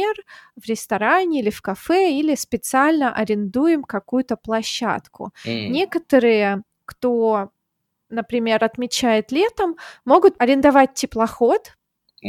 в ресторане или в кафе, или специально арендуем какую-то площадку. Mm-hmm. Некоторые, кто, например, отмечает летом, могут арендовать теплоход,